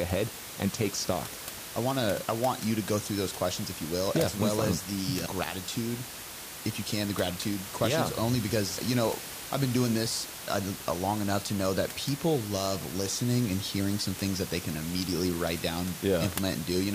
ahead and take stock. I want to, I want you to go through those questions, if you will, yeah, as well as the uh, gratitude, if you can, the gratitude questions yeah. only because, you know, I've been doing this uh, uh, long enough to know that people love listening and hearing some things that they can immediately write down, yeah. implement and do, you